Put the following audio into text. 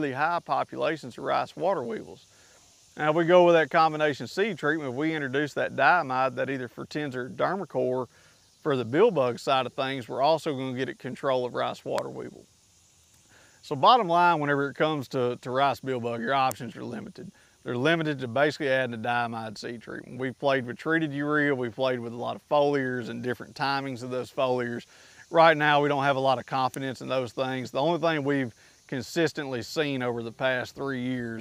high populations of rice water weevils. Now, if we go with that combination seed treatment, if we introduce that diamide that either tens or Dermacor for the billbug side of things, we're also gonna get at control of rice water weevil. So bottom line, whenever it comes to, to rice billbug, your options are limited. They're limited to basically adding a diamide seed treatment. We've played with treated urea, we've played with a lot of foliars and different timings of those foliars. Right now, we don't have a lot of confidence in those things. The only thing we've consistently seen over the past three years